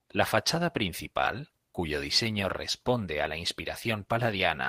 La fachada principal, cuyo diseño responde a la inspiración palladiana,